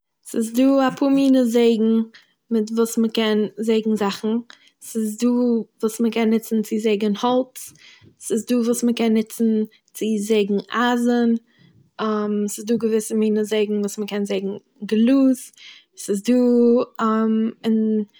ס'איז דא אפאר מינע זעגן מיט וואס מ'קען זעגן זאכן, ס'איז דא וואס מ'קען נוצן צו זעגן האלץ, ס'איז דא וואס מ'קען נוצן צו זעגן אייזן, ס'איז דא געוויסע מינע זעגן וואס מ'קען זעגן גלאז, ס'איז דא און